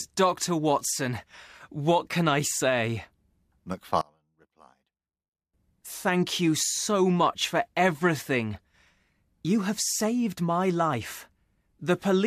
Dr. Watson, what can I say? Macfarlane replied. Thank you so much for everything. You have saved my life. The police